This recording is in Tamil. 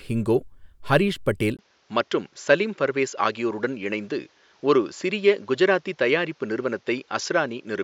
ஹிங்கோ, ஹரிஷ் பட்டேல் மற்றும் சலீம் பர்வேஸ் ஆகியோருடன் இணைந்து ஒரு சிறிய குஜராத்தி தயாரிப்பு நிறுவனத்தை அஸ்ரானி